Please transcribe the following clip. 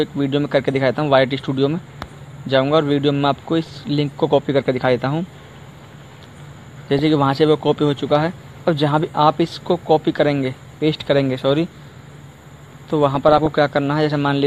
एक वीडियो में करके दिखाता हूँ वाइट स्टूडियो में जाऊँगा और वीडियो में आपको इस लिंक को कॉपी करके दिखा देता हूँ जैसे कि वहाँ से वो कॉपी हो चुका है अब जहाँ भी आप इसको कॉपी करेंगे पेस्ट करेंगे सॉरी तो वहाँ पर आपको क्या करना है जैसे मान